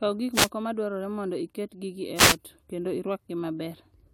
Kaw gik moko ma dwarore mondo iket gigi e ot kendo irwakgi maber.